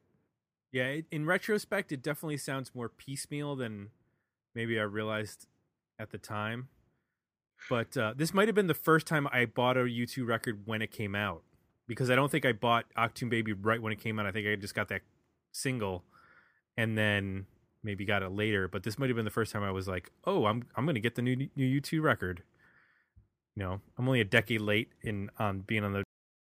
Yeah, in retrospect, it definitely sounds more piecemeal than maybe I realized at the time. But uh, this might have been the first time I bought a U2 record when it came out because I don't think I bought Achtung Baby right when it came out. I think I just got that single and then maybe got it later. But this might have been the first time I was like, "Oh, I'm I'm gonna get the new new U2 record." you know, I'm only a decade late in on being on the